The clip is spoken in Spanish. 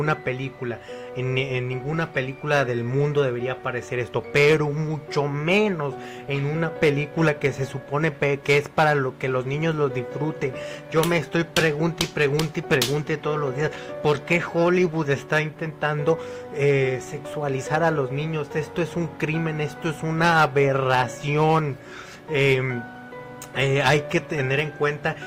película en, ninguna película del mundo debería aparecer esto, pero mucho menos en una película que se supone que es para lo que los niños los disfruten. Yo me estoy preguntando y preguntando y pregunte todos los días por qué Hollywood está intentando eh, sexualizar a los niños. Esto es un crimen, esto es una aberración. Em, eh, hay que tener en cuenta